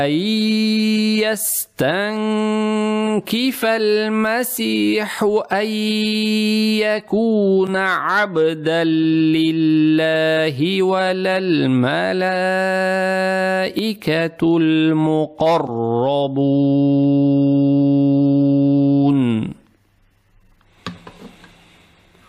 يستنكف المسيح ان يكون عبدا لله ولا الملائكه المقربون